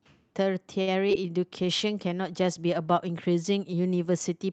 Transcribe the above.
tertiary education cannot just be about increasing university